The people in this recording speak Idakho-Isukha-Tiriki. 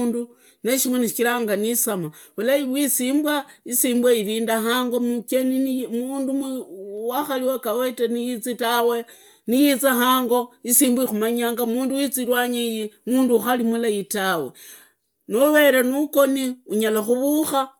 mundu shichira nisamaa vulai rwa isimbwa. isimbwa irinda hango. mundu wakariwaida tuwe. niiza hango isimbwa iyi ikumanya mundu yizi irwanyi mundu ukari mulai tawe nuvere nugoni unyarahuruka